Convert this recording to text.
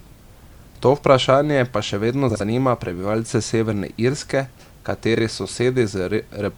To vprašanje pa še vedno zanima prebivalce Severne Irske, katerih sosedi z